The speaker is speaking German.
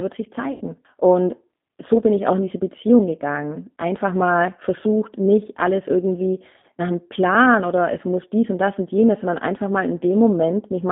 wird sich zeigen. Und so bin ich auch in diese Beziehung gegangen. Einfach mal versucht, nicht alles irgendwie nach einem Plan oder es muss dies und das und jenes, sondern einfach mal in dem Moment mich